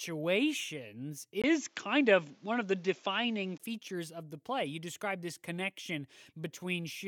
situations is kind of one of the defining features of the play. You describe this connection between